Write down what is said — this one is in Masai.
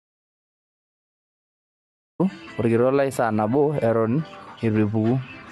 orkitok lai saa nabo eton eitu ipuku